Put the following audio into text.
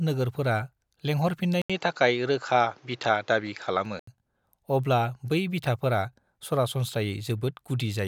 नोगोरफोरा लेंहरफिननायनि थाखाय रोखा बिथा दाबि खालामो, अब्ला बै बिथाफोरा सरासनस्रायै जोबोद गुदि